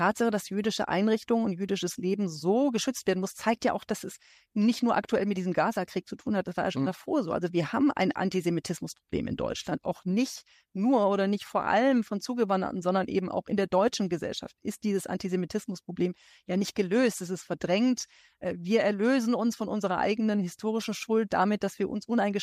Tatsache, dass jüdische Einrichtungen und jüdisches Leben so geschützt werden muss, zeigt ja auch, dass es nicht nur aktuell mit diesem Gaza-Krieg zu tun hat, das war ja schon mhm. davor so. Also wir haben ein Antisemitismusproblem in Deutschland, auch nicht nur oder nicht vor allem von Zugewanderten, sondern eben auch in der deutschen Gesellschaft ist dieses Antisemitismusproblem ja nicht gelöst, es ist verdrängt. Äh, wir erlösen uns von unserer eigenen historischen Schuld damit, dass wir uns uneingeschränkt